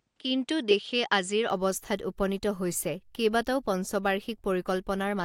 কিন্তু দেশে আজিৰ অৱস্থাত উপনীত হৈছে কেইবাটাও পঞ্চবাৰ্ষিক পৰিকল্পনাৰ